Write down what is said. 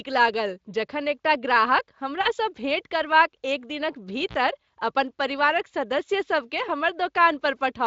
लागल जखन एकटा ग्राहक हमरासँ भेट करबाक एक दिनक भीतर अपन परिवारक सदस्यसभकेँ हमर दोकान पर